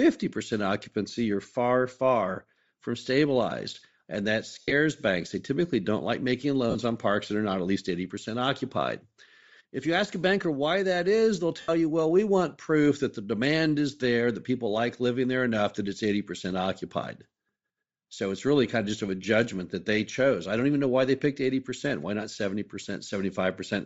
50% occupancy, you're far, far from stabilized and that scares banks. They typically don't like making loans on parks that are not at least 80% occupied. If you ask a banker why that is, they'll tell you, well, we want proof that the demand is there, that people like living there enough that it's 80% occupied. So it's really kind of just of a judgment that they chose. I don't even know why they picked 80%. Why not 70%, 75%?